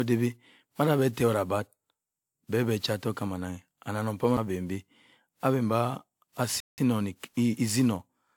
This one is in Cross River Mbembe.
beh anong ka odetin odebe mmu. okwa-ottok kama-anang and anong pah mina mma gbin bi akam beh isi inon etino